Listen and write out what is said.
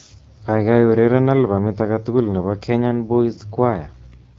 Kaikai ureren albamit aketugul nebo Kenyan Boys choir